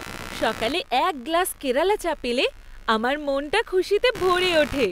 সকালে এক গ্লাস কেরালা চা পেলে আমার মনটা খুশিতে ভরে ওঠে।